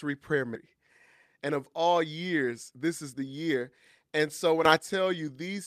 prayer ministry. And of all years, this is the year. And so, when I tell you these